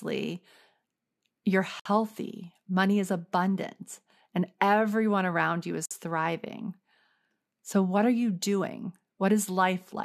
you're healthy, money is abundant, and everyone around you is thriving. So, what are you doing? What is life